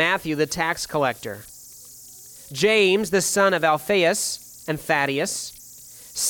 Matthew, the tax collector, James, the son of Alphaeus and Thaddeus,